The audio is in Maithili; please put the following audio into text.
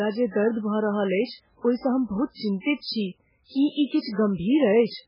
जे दर्द भऽ रहल अछि ओहिसँ हम बहुत चिन्तित छी। की ई किछु गम्भीर अछि?